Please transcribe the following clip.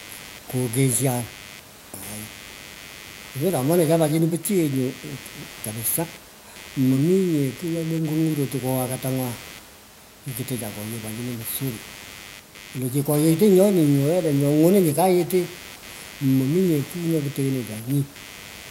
kokenshan, aai, tungetan monechan pat chino pichiyech nyu kapisaa, mominye kigh nyo le ngürngürat oti kogogh nyin. le kowar katangwa, kingutocha part msuri kulo chi wo koyognto nyon, magu momto chi i nyino wena nyo ngóni nyi kayete mominye kigh ngo! Kiteenecha nyi